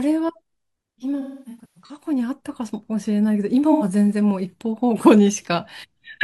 れは今はないかな。過去にあったかもしれないけど、今全然もう一方方向にしか。